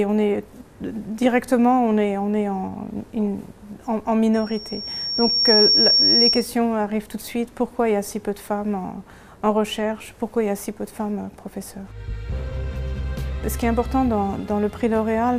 on est directement, on est, on est en une, en, minorité. Donc euh, les questions arrivent tout de suite. Pourquoi il y a si peu de femmes en, recherche Pourquoi il y a si peu de femmes euh, professeurs ce qui est important dans, le prix L'Oréal,